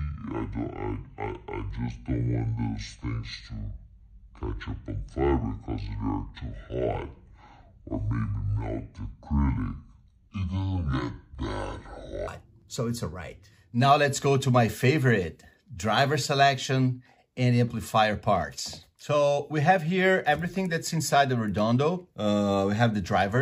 I don't, I, I just don't want those things to catch up on fire because they're too hot or maybe melt the acrylic. It doesn't get that hot, so it's all right. Now let's go to my favorite, driver selection and amplifier parts. So we have here everything that's inside the Redondo. Uh, we have the drivers.